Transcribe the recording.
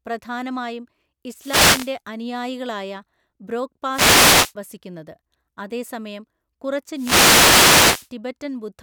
പ്രധാനമായും ഇസ്ലാമിന്റെ അനുയായികളായ ബ്രോക്ക്പാസ് ആണ് വസിക്കുന്നത്, അതേസമയം കുറച്ചു ന്യൂനപക്ഷങ്ങൾ ടിബറ്റൻ